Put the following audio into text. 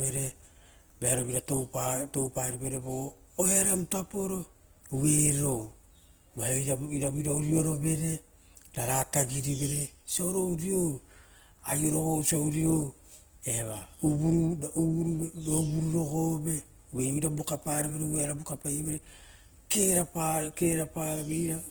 vere, vearovira touparivere vo o earovutaporo oiro, uvare iravu aio rogosa urou, uvururogo ve uva revina vauapari kearaparavera. kearapavera